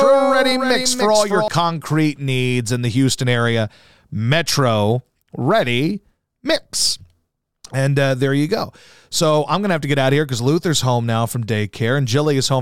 Metro Ready Mix for all your concrete needs in the Houston area. Metro Ready Mix. And uh, there you go. So I'm going to have to get out of here because Luther's home now from daycare, and Jilly is home